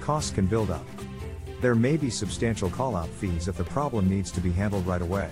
costs can build up. There may be substantial call out fees if the problem needs to be handled right away.